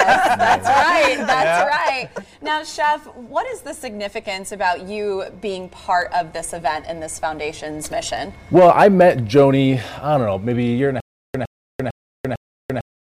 that's right. That's yeah. right. Now, Chef, what is the significance about you being part of this event and this foundation's mission? Well, I met Joni, I don't know, maybe a year and a